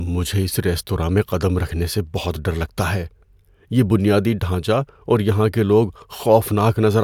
مجھے اس ریستوراں میں قدم رکھنے سے بہت ڈر لگتا ہے۔ یہ بنیادی ڈھانچہ اور یہاں کے لوگ خوفناک نظر